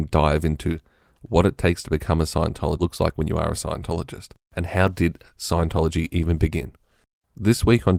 dive into what it takes to become a Scientologist looks like when you are a Scientologist. And how did Scientology even begin? This week on